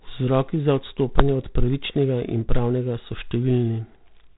Vzroki za odstopanja od pravičnega in pravnega so številni.